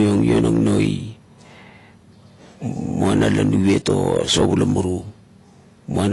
muiong nonag noi, muana la nuviet o sop ula muru, muana